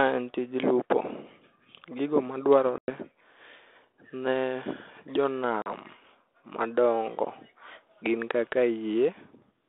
en tij lupo, gigo ma dwarore ne jonam madongo gin kaka yie,